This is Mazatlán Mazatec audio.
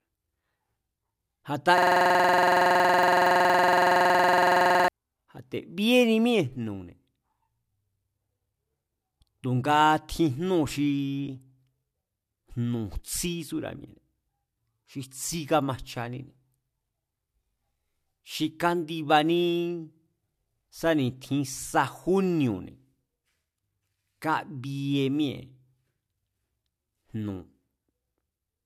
A̱ta a̱te̱ bi̱e̱ni míée̱ jnu̱ne̱, tu̱a tjin jnúu̱ xii jnu̱ jstí tsúra̱ mi̱e̱ne̱, xi jtsí kamajchaníne̱ xi kándibaní sá ni̱tjin sa júnni̱o̱ne̱ kábie míee̱ jnu̱,